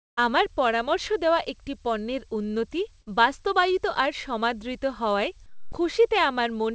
আমার পরামর্শ দেওয়া একটি পণ্যের উন্নতি বাস্তবায়িত আর সমাদৃত হওয়ায় খুশিতে আমার মনটা